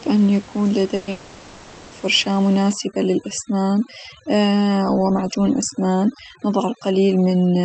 أن يكون لدينا فرشاة مناسبة للأسنان، ومعجون أسنان، نظع القليل من